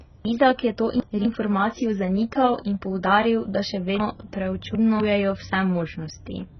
Rizak je to informacijo zanikal in poudaril, da še vedno preučujejo vse možnosti.